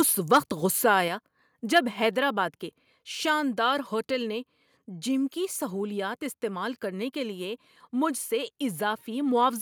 اس وقت غصہ آیا جب حیدرآباد کے شاندار ہوٹل نے جم کی سہولیات استعمال کرنے کے لیے مجھ سے اضافی معاوضہ